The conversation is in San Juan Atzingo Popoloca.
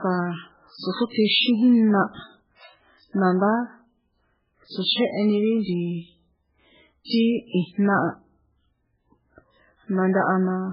tsoxrótexín jina, nandá tsochjéheni ri nti ijna a, na ntaha na,